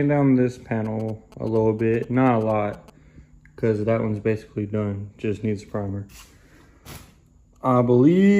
down this panel a little bit, not a lot, because that one's basically done, just needs primer. I believe